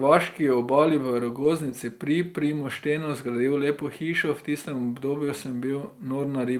hrvaški obali, v Rogoznici pri Primoštenu, zgradil lepo hišo, v tistem obdobju sem bil nor na